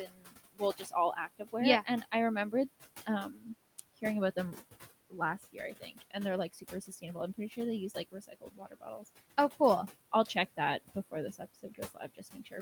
and well, just all activewear. Yeah. And I remember um hearing about them last year, I think. And they're like super sustainable. I'm pretty sure they use like recycled water bottles. Oh, cool. I'll check that before this episode goes live, just make sure. But